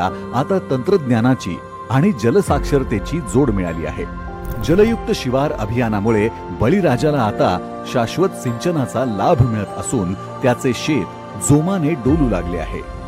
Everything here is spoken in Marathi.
आता तंत्रज्ञानाची आणि जलसाक्षरतेची जोड मिळाली आहे जलयुक्त शिवार अभियानामुळे बळीराजाला आता शाश्वत सिंचनाचा लाभ मिळत असून त्याचे शेत जोमाने डोलू लागले आहे